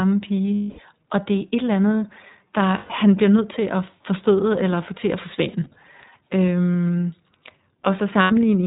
samme pige, og det er et eller andet, der han bliver nødt til at forstå eller få til at forsvinde. Øhm, og så sammenligningen